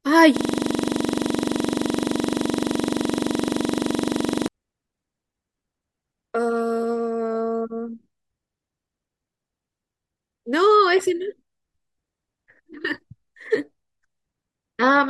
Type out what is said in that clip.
Ay, yo Ah, no, ese no. Ah,